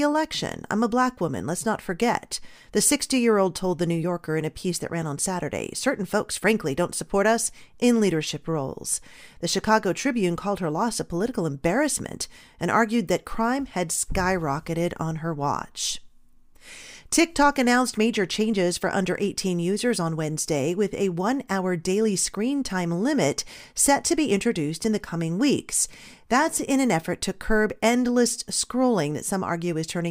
election. I'm a black woman, let's not forget. The 60 year old told The New Yorker in a piece that ran on Saturday certain folks, frankly, don't support us in leadership roles. The Chicago Tribune called her loss a political embarrassment and argued that crime had skyrocketed on her watch. TikTok announced major changes for under 18 users on Wednesday with a one hour daily screen time limit set to be introduced in the coming weeks. That's in an effort to curb endless scrolling that some argue is turning